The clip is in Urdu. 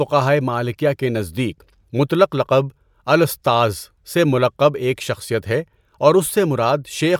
فقہائے مالکیہ کے نزدیک مطلق لقب "الاستاذ" سے ملقب ایک شخصیت ہے اور اس سے مراد شیخ